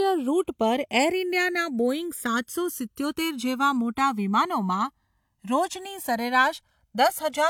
route પર air India નાં Boeing સાત સો સિત્યોતેર જેવાં મોટાં વિમાનોમાં, રોજની સરેરાશ દસ હજાર